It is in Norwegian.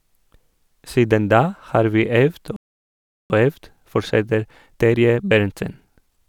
- Siden da har vi øvd og øvd, fortsetter Terje Berntsen.